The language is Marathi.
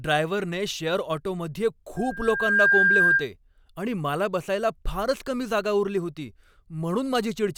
ड्रायव्हरने शेअर ऑटोमध्ये खूप लोकांना कोंबले होते आणि मला बसायला फारच कमी जागा उरली होती, म्हणून माझी चिडचीड